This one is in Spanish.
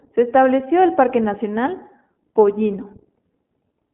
se estableció el Parque nacional Pollino.